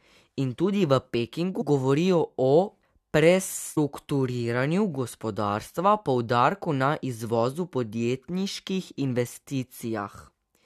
In tudi v Pekingu govorijo o prestrukturiranju gospodarstva, poudarku na izvozu, podjetniških investicijah.